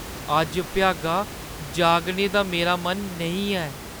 अज्ज भ्यागा जागने दा मेरा मन नेईं ऐ।